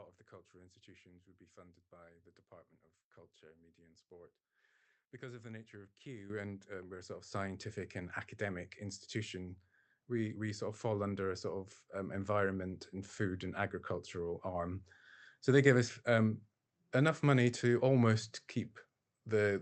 of the cultural institutions would be funded by the Department of Culture, Media and Sport because of the nature of Kew and um, we're a sort of scientific and academic institution, we, we sort of fall under a sort of um, environment and food and agricultural arm. So they gave us um, enough money to almost keep the,